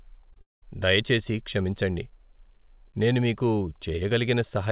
దయచేసి క్షమించండి! నేను మీకు చేయగలిగిన సహాయం